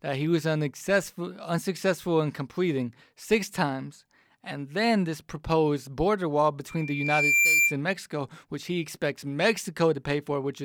that he was unsuccessful, unsuccessful in completing six times, and then this proposed border wall between the United States and Mexico, which he expects Mexico to pay for, which